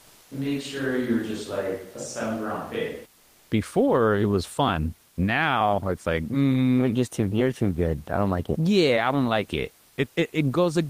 Make sure you're just like a seventh round pick. Before it was fun. Now it's like mm, you're just too you're too good. I don't like it. Yeah, I don't like it. It, it, it goes